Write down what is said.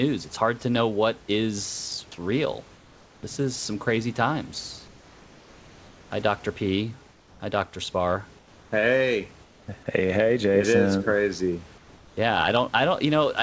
news. It's hard to know what is real. This is some crazy times. Hi, Dr. P. Hi, Dr. Spar. Hey. Hey, hey, Jason. It is crazy. Yeah, I don't, I don't, you know, I,